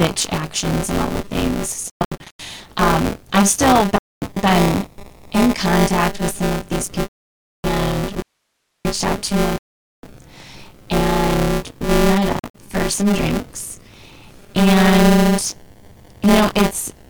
bitch actions and all the things. So um, I've still been been in contact with some of these people, and reached out to one and we met up for some drinks, and you know it's